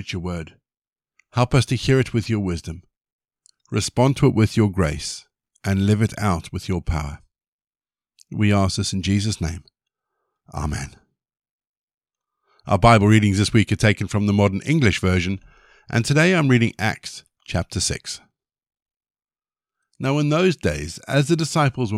your word, help us to hear it with your wisdom, respond to it with your grace, and live it out with your power. We ask this in Jesus' name. Amen. Our Bible readings this week are taken from the modern English version, and today I'm reading Acts chapter 6. Now, in those days, as the disciples were